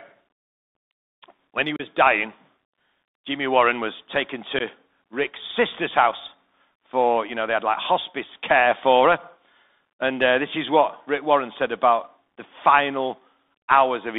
when he was dying, Jimmy Warren was taken to Rick's sister's house for, you know, they had like hospice care for her. And uh, this is what Rick Warren said about the final hours of